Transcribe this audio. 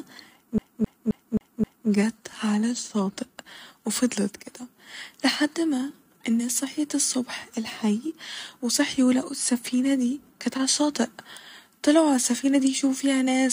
جت على الشاطئ وفضلت كده لحد ما الناس صحيت الصبح الحي وصحيو لقو السفينة دي كات ع الشاطئ ، طلعو ع السفينة دي يشوفو فيها ناس